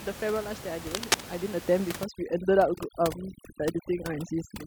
the farewell lunch that I didn't I didn't attend because we ended up um editing I insist